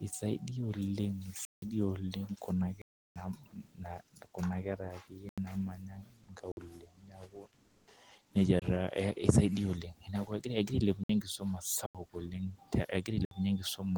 isaidia oleng, Kuna kera akeyie naamanya nkaulele, egira ailepunye enkisuma sapuk.